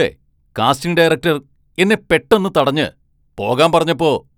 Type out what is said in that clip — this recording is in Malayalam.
കാസ്റ്റിംഗ് ഡയറക്ടർ എന്നെ പെട്ടെന്ന് തടഞ്ഞ് പോകാൻ പറഞ്ഞപ്പോ